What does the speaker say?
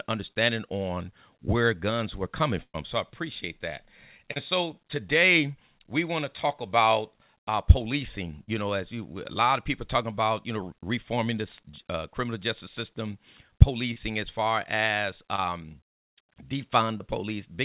understanding on where guns were coming from. So I appreciate that. And so today we want to talk about uh, policing. You know, as you a lot of people talking about, you know, reforming this uh, criminal justice system, policing as far as um, defund the police. Big